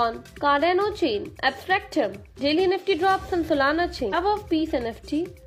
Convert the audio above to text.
on Cardano chain. Abstractum. Daily NFT drops on Solana chain. Dove of Peace NFT.